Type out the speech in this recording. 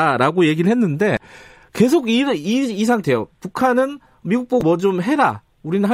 거다라고 얘기를 했는데 계속 이, 이, 이 상태예요. 북한은 미국 보고 뭐 좀 해라. 우리는 할